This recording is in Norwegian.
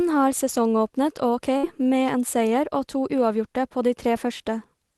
har sesongåpnet ok , med en seier og to uavgjorte på de tre første.